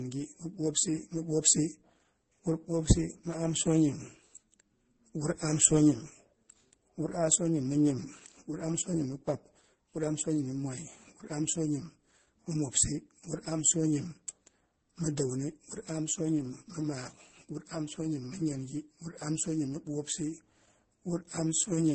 nyangi, wur bwopsi mi bwopsi, wur bwopsi mi amsonyim, wur amsonyim, wur amsonyim mi nyim, wur amsonyim mi kpap, wur amsonyim mi mwoi, wur amsonyim mi mwobsi, wur amsonyim mi dauni, wur amsonyim mi maak, wur amsonyim mi nyangi, wur amsonyim mi bwoopsi, wur amsonyim